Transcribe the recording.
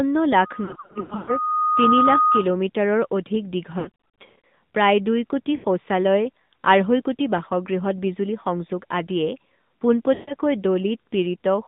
লাখ নতুন ঘৰ, তিনি লাখ কিলোমিটাৰৰ অধিক দীঘল পথ, প্ৰায় দুই কোটি শৌচালয়, আঢ়ৈ কোটি বাসগৃহত বিজুলী সংযোগ আদিয়ে পোনপটীয়াকৈ দলিত, পীড়িত,